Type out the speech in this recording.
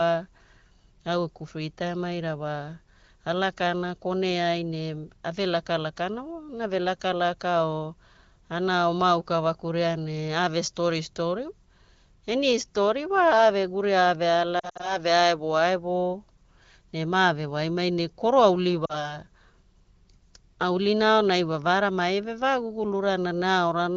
wa, au geku free time aira wa alakana kone ai ne ave lakalakana wa anave lakalaka o ana ao maukavakuria ne ave storistori wa. Any story wa ave guria ave ala, ave aevoaevo ne mavewaimai. Ne koroa- uli aulina aonai wa vaarawa maeve vagugulurana ne aaorana